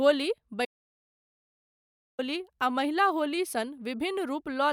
होली, होली आ महिला होली सन विभिन्न रूप लऽ